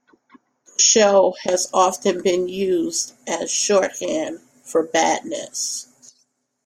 The show has often been used as shorthand for badness.